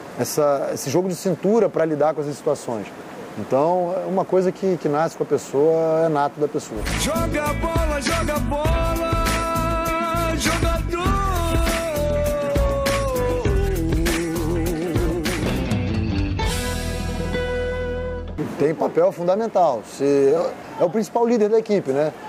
essa, esse jogo de cintura para lidar com essas situações. Então, é uma coisa que, que nasce com a pessoa, é nato da pessoa. Joga bola, joga bola, jogador! Tem papel fundamental. Se, é o é principal líder da equipe, né?